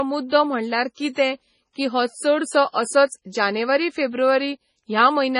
मुद्दो म्हणल्यार कितें की हो चडसो असोच जानेवारी फेब्रुवारी ह्या म्हयन्यांत